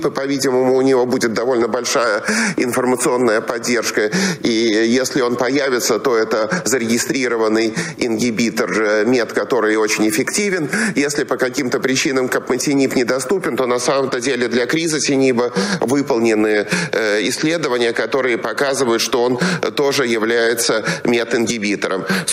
по-видимому, у него будет довольно большая информационная поддержка. И если он появится, то это зарегистрированный ингибитор мед, который очень эффективен. Если по каким-то причинам капматиниб недоступен, то на самом-то деле для для Криза Синиба выполнены э, исследования, которые показывают, что он тоже является метингибитором.